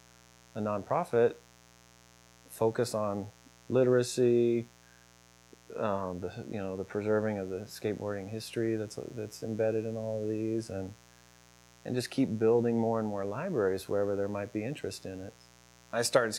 a nonprofit, focus on literacy, um, the you know the preserving of the skateboarding history that's that's embedded in all of these, and and just keep building more and more libraries wherever there might be interest in it. I started